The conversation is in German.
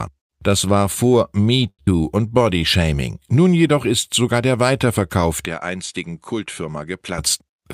Das war vor MeToo und Body Shaming. Nun jedoch ist sogar der Weiterverkauf der einstigen Kultfirma geplatzt.